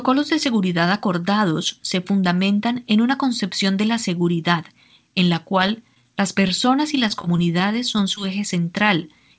protocolos de seguridad acordados se fundamentan en una concepción de la seguridad, en la cual las personas y las comunidades son su eje central